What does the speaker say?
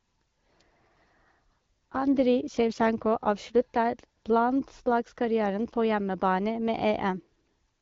Andrij Sjevtsjenko avslutter landslagskarrieren på hjemmebane - med EM.